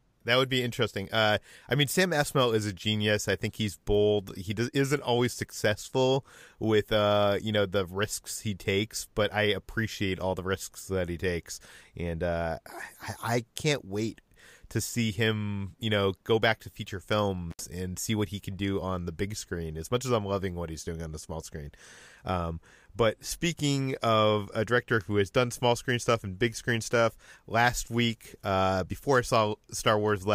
That would be interesting. Uh, I mean, Sam Esmail is a genius. I think he's bold. He does, isn't always successful with, uh, you know, the risks he takes, but I appreciate all the risks that he takes, and uh, I, I, can't wait to see him, you know, go back to feature films and see what he can do on the big screen. As much as I'm loving what he's doing on the small screen, um, but speaking of a director who has done small screen stuff and big screen stuff, last week, uh, before I saw Star Wars: